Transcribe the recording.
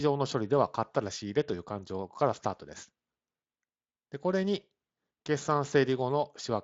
常の処理では買ったら仕入れという感情からスタートです。で、これに、決算整理後の仕分